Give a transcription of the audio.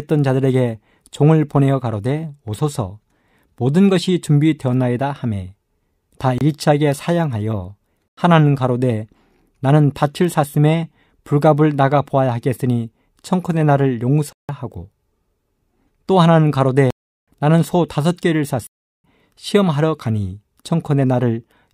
자들에게 종을 보내어 가로되 오소서 모든 것이 준비되었나이다 하매 다 일치하게 사양하여 하나는 가로되 나는 밭을 샀음에 불갑을 나가 보아야 하겠으니 청컨의 나를 용서하라 하고 또 하나는 가로되 나는 소 다섯 개를 샀음에 시험하러 가니 청컨의 나를